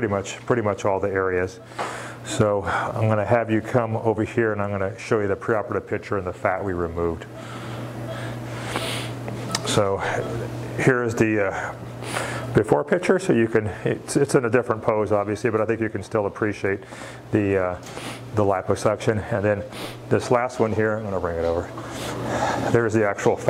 much pretty much all the areas. So I'm going to have you come over here, and I'm going to show you the preoperative picture and the fat we removed. So here is the uh, before picture, so you can, it's, it's, in a different pose obviously, but I think you can still appreciate the, uh, the liposuction. And then this last one here, I'm gonna bring it over. There's the actual